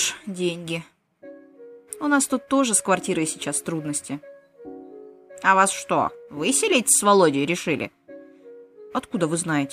уж, деньги. У нас тут тоже с квартирой сейчас трудности. А вас что, выселить с Володей решили? Откуда вы знаете?